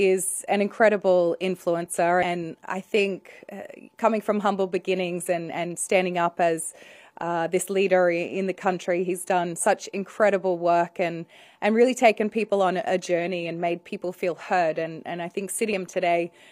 is an incredible influencer, and I think uh, coming from humble beginnings and, and standing up as uh, this leader in the country. He's done such incredible work and, and really taken people on a journey and made people feel heard. And, and I think sitting him today